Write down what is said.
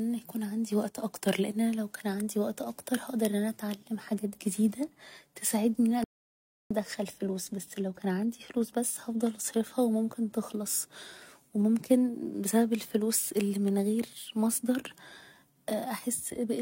أنا يكون عندي وقت اكتر لان أنا لو كان عندي وقت اكتر هقدر إن أنا أتعلم حاجات جديدة تساعدني إن أنا ادخل فلوس بس لو كان عندي فلوس بس هفضل اصرفها و ممكن تخلص و ممكن بسبب الفلوس اللي من غير مصدر احس بقلة